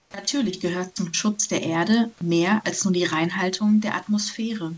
Natürlich gehört zum Schutz der Erde mehr als nur die Reinhaltung der Atmosphäre.